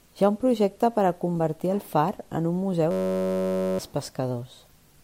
Hi ha un projecte per a convertir el far en un museu dels pescadors.